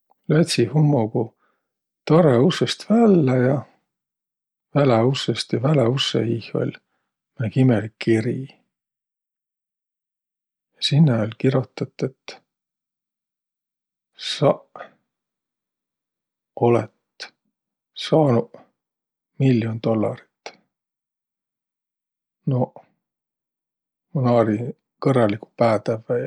Lätsi hummogu tarõ ussõst vällä ja, väläussõst, ja väläussõ iih oll' määnegi imelik kiri. Ja sinnäq oll' kirotõt, et saq olõt saanuq mill'on dollarit. Noq, ma naari kõrraligu päätävve